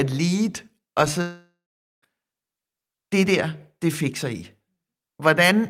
et lead, og så det der, det fikser I. Hvordan